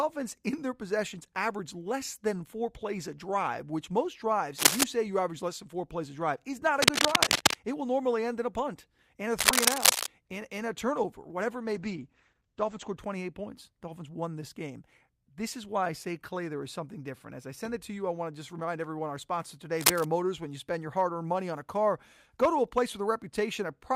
Dolphins in their possessions average less than four plays a drive, which most drives, if you say you average less than four plays a drive, is not a good drive. It will normally end in a punt and a three and out and, and a turnover, whatever it may be. Dolphins scored 28 points. Dolphins won this game. This is why I say, Clay, there is something different. As I send it to you, I want to just remind everyone our sponsor today, Vera Motors. When you spend your hard earned money on a car, go to a place with a reputation. I promise